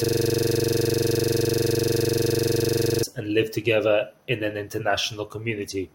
and lived together in an international community.